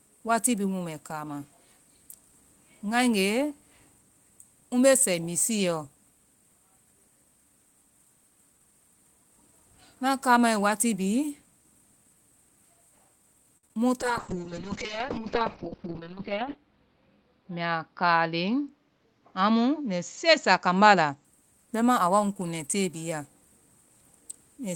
wati bi mu mbɛ kaama. Ngae nge, me sɛi liifiɛɔ. Nakaama wati bi, mu ta kpo mbɛ nu kɛ, mu ta poo kpo mɛnu kɛ, mɛ a kaa len amu mɛ sɛsa kambá la. Bɛma aa wa ŋ kunɛ te bi ya. Mbɛ